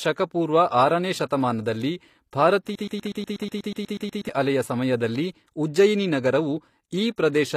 ಶಕ ಪೂರ್ವ ಆರನೇ ಶತಮಾನದಲ್ಲಿ, ಭಾರತೀಯ ಅಲೆಯ ಸಮಯದಲ್ಲಿ ಉಜ್ಜಯಿನಿ ನಗರವು ಈ ಪ್ರದೇಶದ